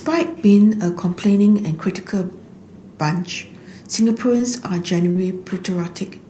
despite being a complaining and critical bunch Singaporeans are generally patriotic